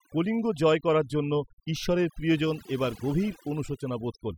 কলিঙ্গ জয় করার জন্য ঈশ্বরের প্রিয়জন এবার গভীর অনুশোচনা বোধ